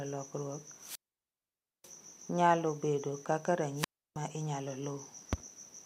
lokruok nyalo bedo kaka ranyisi ma inyalo luu.